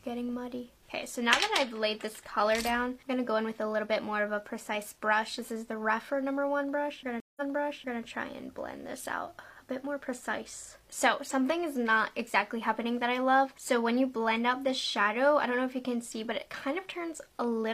getting muddy. Okay, so now that I've laid this color down, I'm going to go in with a little bit more of a precise brush. This is the Rephr number one brush. I'm going to try and blend this out a bit more precise. So something is not exactly happening that I love. So when you blend out this shadow, I don't know if you can see, but it kind of turns a little